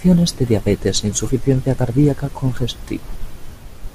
de diabetes e insuficiencia cardíaca congestiva.